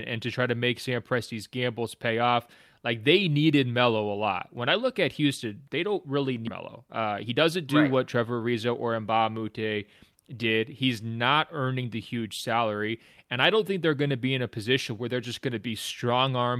and to try to make Sam Presti's gambles pay off. Like they needed Melo a lot. When I look at Houston, they don't really need Carmelo. Uh, he doesn't do right. what Trevor Ariza or Moute did. He's not earning the huge salary, and I don't think they're going to be in a position where they're just going to be strong armed